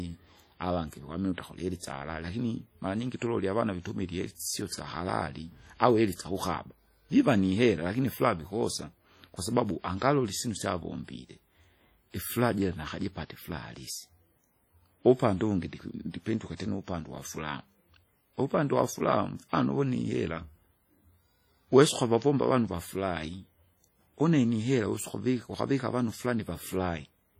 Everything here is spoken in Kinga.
avange vikwamini utakulile isyaharali lakini, maranyingi tuloli avana vitumila ihera itsisio syaharali, au ihera syakukaba. Viva nihera, lakini ifuraha vikosa, kwasababu angalole isyinu syavombile. Ifuraha jira nakajipata ifuraha harisi. Upande uvungi ndikwi- ndipinduke tena uvupande tena uvupande uwafuraha, uvupande wafuraha, mfano uvo nihera, wesa ukavavomba avanu vafurahi, une nihera usukuviki ukavika avanu frani vafurahi,